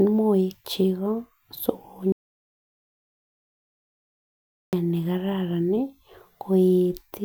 moek cheko sikonyori nekararan nii koet